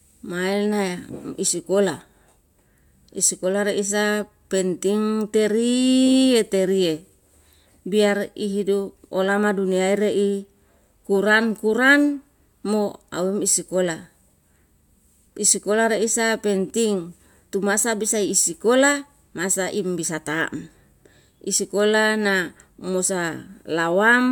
malna isikola, isikola reisa penting terie-terie biar i hidup ola ma dunia ilere i kuran-kuran mo aum isikola. Isikola reisa penting tu masa i bisa isikola masa im bisa taem. Isikola na mosa laowam